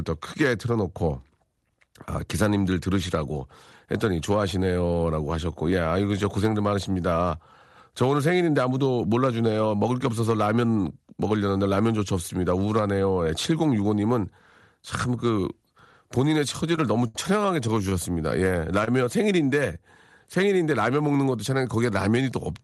더 크게 틀어놓고, 아, 기사님들 들으시라고 했더니 좋아하시네요. 라고 하셨고, 예, 아이고, 저 고생들 많으십니다. 저 오늘 생일인데 아무도 몰라주네요. 먹을 게 없어서 라면 먹으려는데 라면조차 없습니다. 우울하네요. 예, 7065님은 참 그, 본인의 처지를 너무 처량하게 적어주셨습니다. 예, 라면 생일인데, 생일인데 라면 먹는 것도 처량 거기에 라면이 또